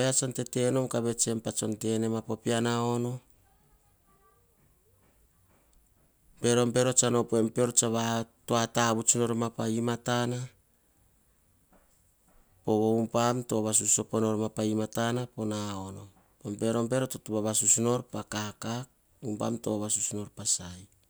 oyia tsan tetenom kah de enenma pah kakak bero bero peor tsan opoem pior pa imatana. ubam toh vavasus sopo norma pah imatana. Bero bero toh vasus pah kakak koh bero bero to vasus nor pah sai. Nauvana nabana voro pe bero toh vakes mamaninor oh bero bero sopo poh nauva vere to tenor. Pah mosina piara ubam tsa tariar, kah vavatuts peor po vore, ar vati tsor tsue kah rior kor badonor tamba nara tah kah vavatuts enoral pior. Bero bero nauova to vavasus nor pah imatana tesopoona pah gaa, ge ah tutso kain nauova na buar veri kora, pakoh pah buak mi sopo po nauva buar yeri a tsubiri ge kain nauova buar veri korah vets enor pene vuvui vapakatsoenor pene enen vatina tete amomoto. To vets enu pah ar nati to tata tsiakona vanu. pove ne eh kua vakes tsuenor mene vati va amatono. Tiva vapaka tsoe ene tovavu kainu pior pa tamba vati nor tsiako veni pene. pove akua tete amamoto en vanu sova kain ar vati tsol vaseveane kene tseak a tabani, komananu tsene tsiako kah ah tate en vanu, ene pa ma ar tsoe sata nor sese enor pene vanu. Sovene tokema vavu kai peor taba vati nor tsetsiako nor en vanu, povene ene a kua vanu. Tokita tena kua ubam mosina. Nor tsotsoenor tsan tetenon kahtata akuk enoon pah aran. Tetenom kah ann kuk em pa aran nor vanao akuk em ma. Pean tsa tetenom kah kiukiu nom. Kah aguasen pah ar tsan ananom en vanu pean. Sovene toh kiukiu kah ar kokoma tsuk nu ar vati rova nene vava onotonu en tenekiu.